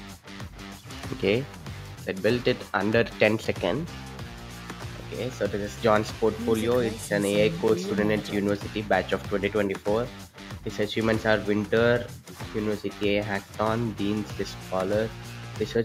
Okay, that built it under 10 seconds Okay, so this is John's portfolio. It's an AI course student at University Batch of 2024. His achievements are Winter University AI Hackathon, Dean's Scholar, Research